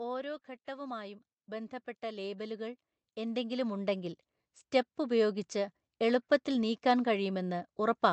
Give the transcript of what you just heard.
ഓരോ ഘട്ടവുമായും ബന്ധപ്പെട്ട ലേബലുകൾ, എന്തെങ്കിലും ഉണ്ടെങ്കിൽ, സ്റ്റെപ്പ് ഉപയോഗിച്ച് എളുപ്പത്തിൽ നീക്കാൻ കഴിയുമെന്ന് ഉറപ്പാക്കുക.